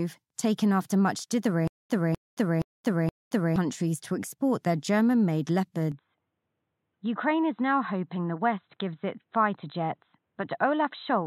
taken after much dithering, countries to export their German made Leopards. Ukraine is now hoping the West gives it fighter jets, but Olaf Scholz,